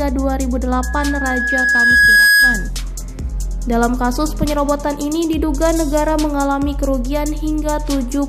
2008 Raja Tamsir Rahman. Dalam kasus penyerobotan ini diduga negara mengalami kerugian hingga 78